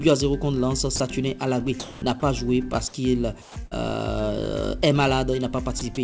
buts à 0 contre Lens. à Alagui n'a pas joué parce qu'il euh, euh, est malade, il n'a pas participé